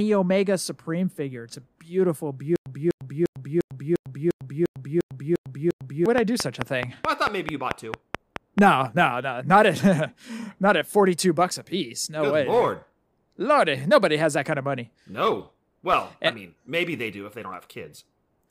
Omega Supreme figure. It's a beautiful, beautiful would I do such a thing? Well, I thought maybe you bought two. No, no, no, not at not at forty two bucks a piece. No Good way. Lord, Lordy, nobody has that kind of money. No. Well, and, I mean, maybe they do if they don't have kids.